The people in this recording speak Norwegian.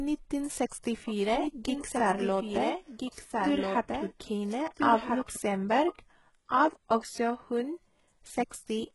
1964 gikk Charlotte, storhertuginne av Luxembourg, av, også hun 68.